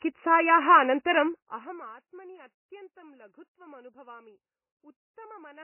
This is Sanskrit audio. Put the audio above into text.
चिकित्सायाः अनन्तरम् अहम् आत्मनि अत्यन्तं लघुत्वम् अनुभवामि